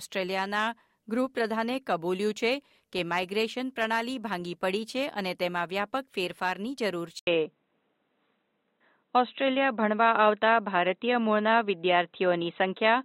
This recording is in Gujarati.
ઓસ્ટ્રેલિયાના ગૃહપ્રધાને કબૂલ્યું છે કે માઇગ્રેશન પ્રણાલી ભાંગી પડી છે અને તેમાં વ્યાપક ફેરફારની જરૂર છે ઓસ્ટ્રેલિયા ભણવા આવતા ભારતીય મૂળના વિદ્યાર્થીઓની સંખ્યા